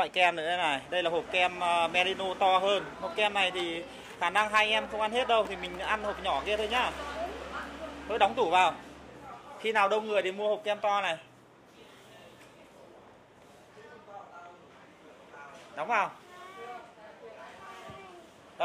loại kem nữa này đây là hộp kem ờ, merino to hơn hộp kem này thì khả năng hai em không ăn hết đâu thì mình ăn hộp nhỏ kia thôi nhá thôi đóng tủ vào khi nào đông người thì mua hộp kem to này đóng vào